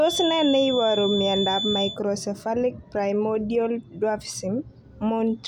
Tos nee neiparu miondop Microcephalic primordial dwarfism, Montreal